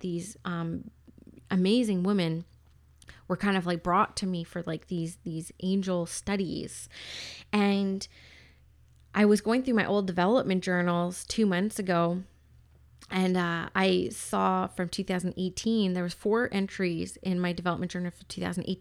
these um, amazing women were kind of like brought to me for like these these angel studies and i was going through my old development journals 2 months ago and uh, I saw from 2018 there was four entries in my development journal for 2018.